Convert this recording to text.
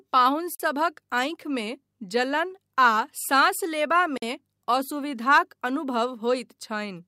पाहुनसभक आँखिमे जलन आ साँस लेबामे असुविधाक अनुभव होइत छनि।